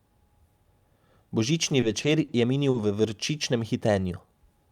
Božični večer je minil v vročičnem hitenju.